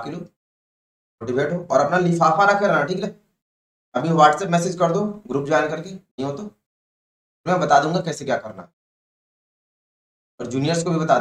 लोग मोटिवेट हो और अपना लिफाफा रखे रहना ठीक है अभी व्हाट्सएप मैसेज कर दो ग्रुप ज्वाइन करके नहीं हो तो मैं बता दूंगा कैसे क्या करना और जूनियर्स को भी बता